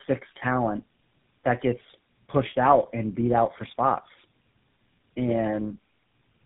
six talent that gets pushed out and beat out for spots. And